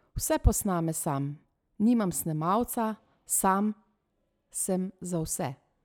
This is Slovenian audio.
Vse posname sam: ''Nimam snemalca, sam sem za vse.